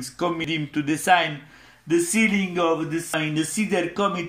commissioned him to design the ceiling of the cinema in the Sidercomit